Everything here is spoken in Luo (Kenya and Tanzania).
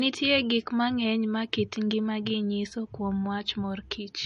Nitie gik mang'eny ma kit ngimagi nyiso kuom wach mor kich.